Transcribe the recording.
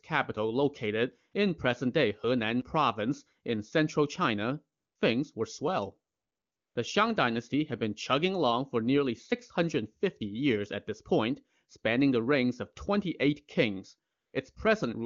capital located in present day Henan province in central China, things were swell. The Shang dynasty had been chugging along for nearly 650 years at this point, spanning the reigns of 28 kings. Its present